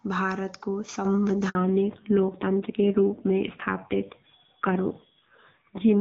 भारत को संवैधानिक लोकतंत्र के रूप में स्थापित करो। जिमे